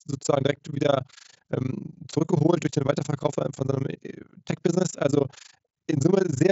sozusagen direkt wieder ähm, zurückgeholt durch den Weiterverkauf von seinem äh, Tech-Business. Also in Summe sehr